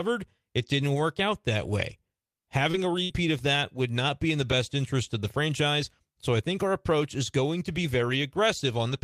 covered. It didn't work out that way. Having a repeat of that would not be in the best interest of the franchise, so I think our approach is going to be very aggressive on the